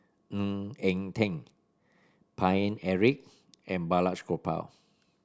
Ng Eng Teng Paine Eric and Balraj Gopal